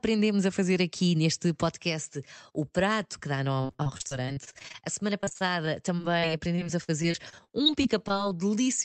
aprendemos a fazer aqui neste podcast o prato que dá nome ao restaurante. A semana passada também aprendemos a fazer um pica-pau delicioso